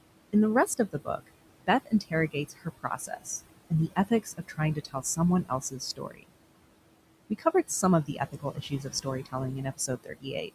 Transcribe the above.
In the rest of the book, Beth interrogates her process and the ethics of trying to tell someone else's story. We covered some of the ethical issues of storytelling in episode 38.